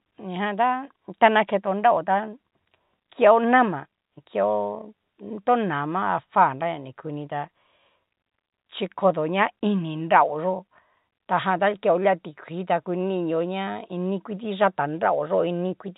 ñajan tá, ta naketo nrao tá keo nama, keo to nama a fa, nraña nikuni tá chikodo ñá ini nrao yo'o, ta jan ta keo lia tikuii ta kuninio ña inikuti yatá nraoyó ini kuti